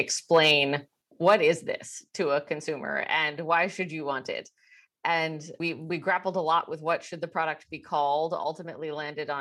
explain what is this to a consumer and why should you want it and we we grappled a lot with what should the product be called ultimately landed on